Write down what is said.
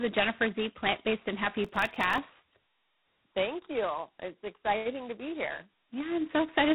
the Jennifer Z Plant Based and Happy podcast. Thank you. It's exciting to be here. Yeah, I'm so excited